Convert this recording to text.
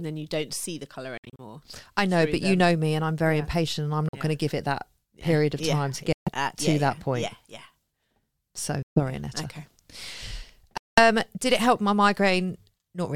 then you don't see the colour anymore. I know, but them. you know me and I'm very yeah. impatient and I'm yeah. going to give it that period of time to get uh, to that point. Yeah, yeah. So sorry, Annetta. Okay. Um, did it help my migraine? Not